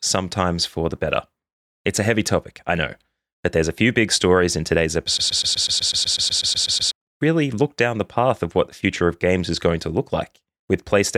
sometimes for the better. It's a heavy topic, I know, but there's a few big stories in today's episode really look down the path of what the future of games is going to look like. With